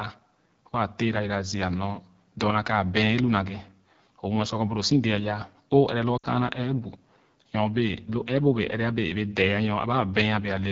waa tera yara zü a nɔɔ dorna ka abɛɛn e lu naghe o muɛ kɔ bu lo so dee aya o ɛrɛ lorgor kaana ɛɛbu nyo bee loo ɛɛbu o bee ɛrɛ bee ale